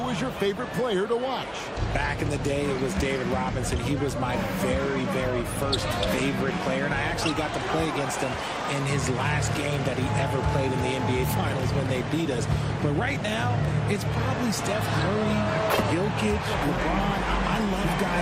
is your favorite player to watch? Back in the day, it was David Robinson. He was my very, very first favorite player, and I actually got to play against him in his last game that he ever played in the NBA Finals when they beat us. But right now, it's probably Steph Curry, Jokic, LeBron. I love guys